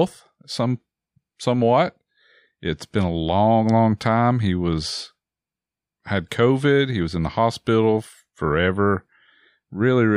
some somewhat. It's been a long, long time. He was had COVID. He was in the hospital forever. Really, really